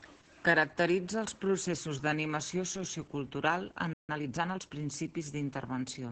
Caracteritza els processos d'animació sociocultural, analitzant els principis d'intervenció.